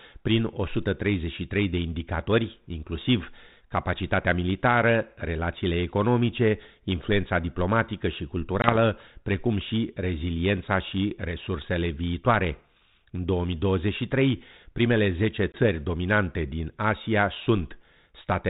prin 133 de indicatori, inclusiv capacitatea militară, relațiile economice, influența diplomatică și culturală, precum și reziliența și resursele viitoare – în 2023, primele 10 țări dominante din Asia sunt Statele